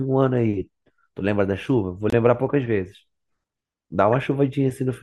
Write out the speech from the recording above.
um ano aí, tu lembra da chuva? Vou lembrar poucas vezes. Dá uma chuvadinha assim no